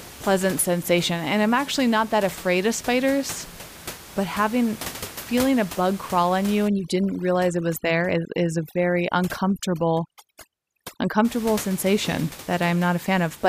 pleasant sensation. And I'm actually not that afraid of spiders, but having feeling a bug crawl on you and you didn't realize it was there is, is a very uncomfortable uncomfortable sensation that I'm not a fan of.